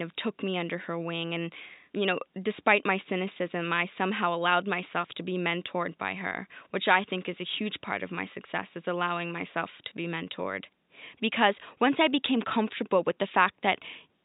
of took me under her wing. And, you know, despite my cynicism, I somehow allowed myself to be mentored by her, which I think is a huge part of my success, is allowing myself to be mentored because once I became comfortable with the fact that,